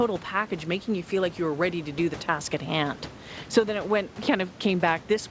total package, making you feel like you were ready to do the task at hand. So then it went, kind of came back this